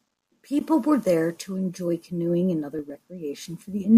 People were there to enjoy canoeing and other recreation for the